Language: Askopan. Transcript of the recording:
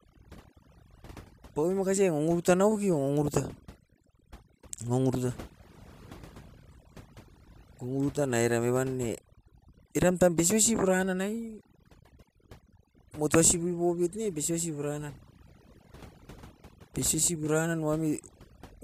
Paui makasi gogorota nao gi gogorota, gogorota. Gogorota nairan evan ne eram tam pispisi puran nanai motoi sipiup oupit ne bisibasi purana. Bisiisi buranan wami